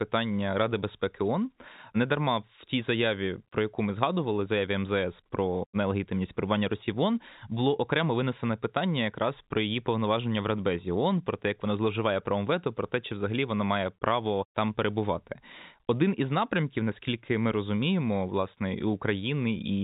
питання Ради безпеки ООН. Не дарма в тій заяві, про яку ми згадували, заяві МЗС про нелегітимність перебування Росії в ООН, було окремо винесене питання якраз про її повноваження в Радбезі ООН, про те, як вона зловживає правом вето, про те, чи взагалі вона має право там перебувати. Один із напрямків, наскільки ми розуміємо, власне, і України і